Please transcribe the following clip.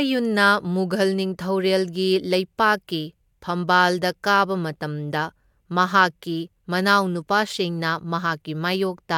ꯍꯨꯃꯥꯌꯨꯟꯅ ꯃꯨꯘꯜ ꯅꯤꯡꯊꯧꯔꯦꯜꯒꯤ ꯂꯩꯄꯥꯛꯀꯤ ꯐꯝꯕꯥꯜꯗ ꯀꯥꯕ ꯃꯇꯝꯗ ꯃꯍꯥꯛꯀꯤ ꯃꯅꯥꯎꯅꯨꯄꯥꯁꯤꯡꯅ ꯃꯍꯥꯛꯀꯤ ꯃꯥꯢꯌꯣꯛꯇ